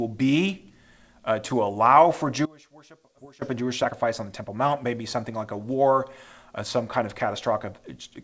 will be uh, to allow for Jewish worship and Jewish sacrifice on the Temple Mount, maybe something like a war uh, some kind of catastrophic,